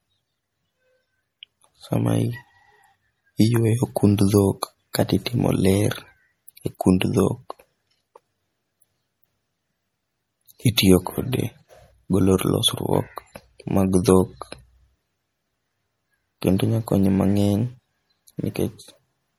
samaiyweyo kund dhak kata itimo ler e kund thok itiyokode golo losruok mag dhok' kendo onya konyi mange'ny nikech